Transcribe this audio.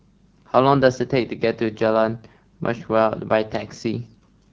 how long does it take to get to Jalan by taxi